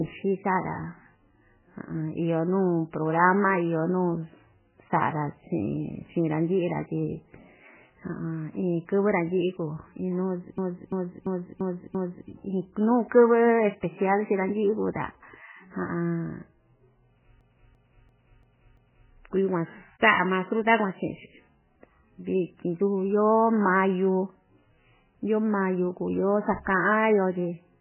vixi chaꞌa‑ra iyo nuu programa iyo nuu ss saꞌa‑ra chiꞌin chii randɨꞌɨ‑ra tyi iin kɨvɨ randɨꞌɨ kuu iin nuu ii nuu kɨvɨ especial chii randɨꞌɨ kuu ta yukuan saꞌa mastru takuan chiꞌi‑chi vityin tyuku yoo mayu yoo mayu kuu yoo cha kaꞌa‑yo tyi